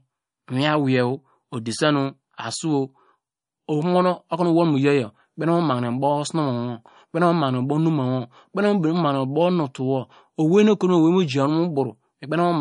mu iwin aweii odisan nu asu okonu owolmu yayor ikpen okonu mu mahine mu bow osinumowo mu mahine mu ubow onumawo mu mahine mu obow unutuwo owe nu ekotum owwi nu wo mu ia mu bro ikpen okonu mu